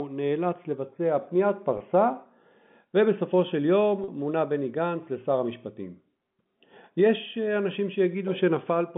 נאלץ לבצע פניית פרסה ובסופו של יום מונה בני גנץ לשר המשפטים. יש אנשים שיגידו שנפל